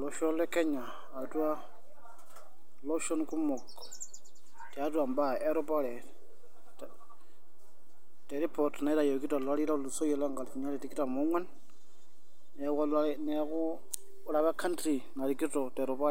olosho le Kenya atua loshon kumok tiatua imbaa eropare [] teripoot naitayioki tolari otulosoyie lo nkalifuni are o tikitam ong'uan. Neeku ore apa e country narikito terupare